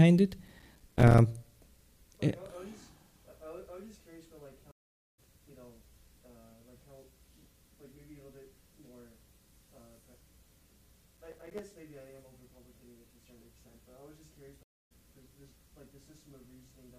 behind it? Um,